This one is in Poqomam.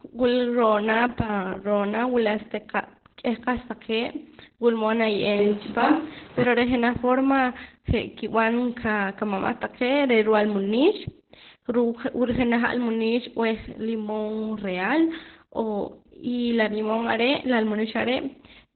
wul ro'na pan ro'na wula este qa' k'eh qa'sa taqee' wulmood naye'em chipaam pero reh jenaj forma je' kib'an qamama' taqee' re' ruu' almunix ruu' je' wul jenaj almunix b'ej limón real o y la limón are' la almunix are'